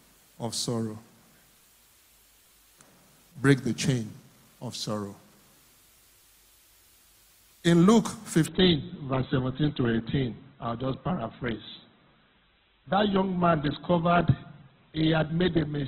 of sorrow break the chain of sorrow. In Luke 15, verse 17 to 18, I'll just paraphrase. That young man discovered he had made a